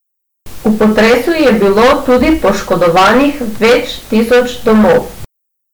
V potresu je bilo tudi poškodovanih več tisoč domov.